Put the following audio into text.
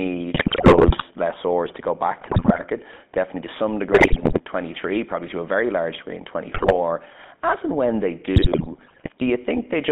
need for those lessors to go back to the market, definitely to some degree in 23, probably to a very large degree in 24. As and when they do, do you think they